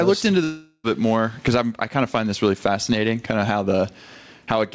I looked into bit more because I'm I kind of find this really fascinating, kind of how the how it